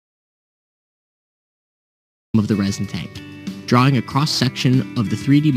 laser of the resin tank, drawing a cross-section of the 3D